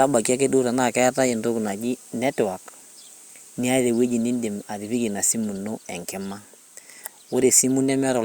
metabaki akeduo metaa keetae entoki naji network niata ewueji nindim atipikie ina simu ino enkima ore esimu nemeeta